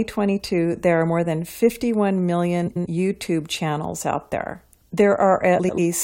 2022, there are more than 51 million YouTube channels out there. There are at least